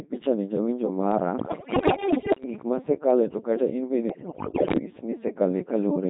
pichani jawinjo mara, nitiere gik masekale tokata in bende inyalo bedo ni isekale kaluwore